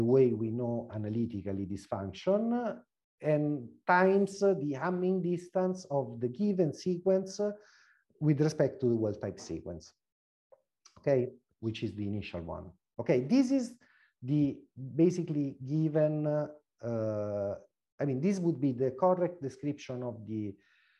way we know analytically this function and times the Hamming distance of the given sequence with respect to the well-type sequence, okay, which is the initial one. Okay, this is the basically given, uh, I mean, this would be the correct description of the